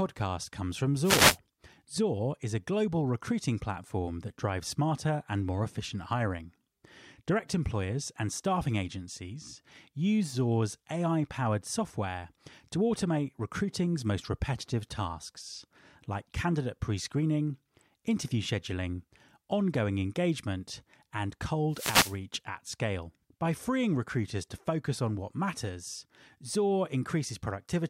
podcast comes from XOR. XOR is a global recruiting platform that drives smarter and more efficient hiring. Direct employers and staffing agencies use XOR's AI powered software to automate recruiting's most repetitive tasks, like candidate pre screening, interview scheduling, ongoing engagement, and cold outreach at scale. By freeing recruiters to focus on what matters, XOR increases productivity